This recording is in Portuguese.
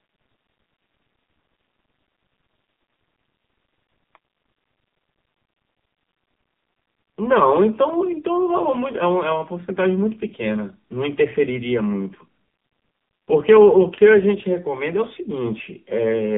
não, então então é um valor muito, é, um- é uma porcentagem muito pequena, não interferiria muito. Porque o, o que a gente recomenda é o seguinte, é,